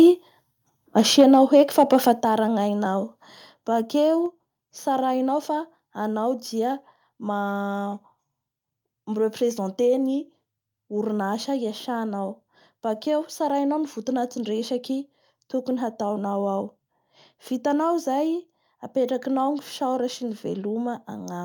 asianao heky fampafantara ny ainao, bakeo tsarainao fa anao dia ma-mi-representer ny oronasa iasanao, bakeo tsarainao ny votoantondresaky tokony hataonao ao, vitanao zay apetrakinao ny fisaora sy ny veloma agnaminy.